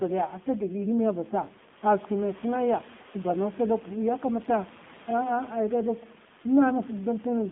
gabadaya ata gi ilimiya vasa a skwi mè suna ya t'borno sat kam, ya kamata a gad dok nga nas gudam tè najèri